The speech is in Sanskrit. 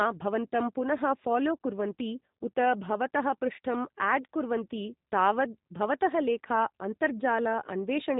भवन्तं पुनः 'ऴालो' कुर्वन्ति उत भवतः पृष्ठं 'आड्' कुर्वन्ति तावद् भवतः लेखा अन्तर्जाल अन्वेषणेषु